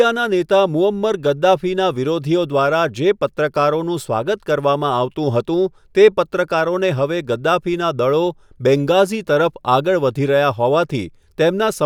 લિબિયાનાં નેતા મુઅમ્મર ગદ્દાફીનાં વિરોધીઓ દ્વારા જે પત્રકારોનું સ્વાગત કરવામાં આવતું હતું, તે પત્રકારોને હવે ગદ્દાફીનાં દળો બેન્ગાઝી તરફ આગળ વધી રહ્યા હોવાથી તેમના